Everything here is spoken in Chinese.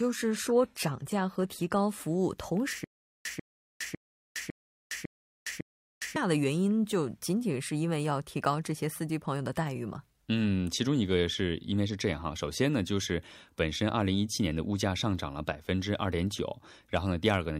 就是说，涨价和提高服务同时价的原因就仅仅是因为要提高这些司机朋友的待遇吗？嗯，其中一个是因为是这样哈，首先呢，就是本身二零一七年的物价上涨了百分之二点九，然后呢，第二个呢，